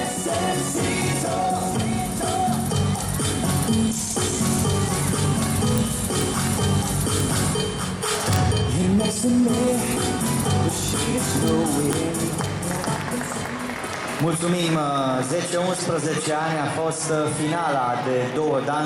Mulțumim! 10-11 ani a fost finala de două